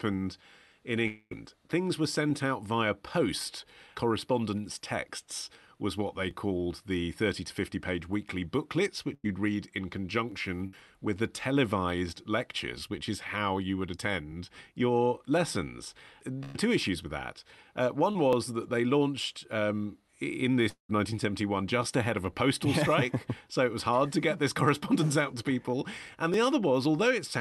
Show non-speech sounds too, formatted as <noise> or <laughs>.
happened in England. Things were sent out via post, correspondence texts was what they called the 30 to 50 page weekly booklets, which you'd read in conjunction with the televised lectures, which is how you would attend your lessons. There were two issues with that. Uh, one was that they launched um, in this 1971, just ahead of a postal strike. <laughs> so it was hard to get this correspondence out to people. And the other was, although it